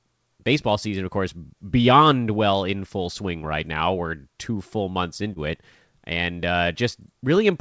baseball season, of course, beyond well in full swing right now. We're two full months into it. And uh, just really